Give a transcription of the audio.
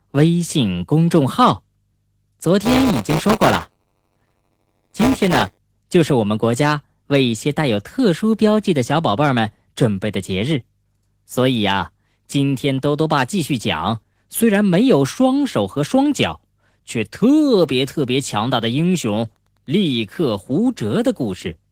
微信公众号。昨天已经说过了，今天呢，就是我们国家为一些带有特殊标记的小宝贝们准备的节日。所以呀，今天兜兜爸继续讲，虽然没有双手和双脚，却特别特别强大的英雄——立刻胡哲的故事。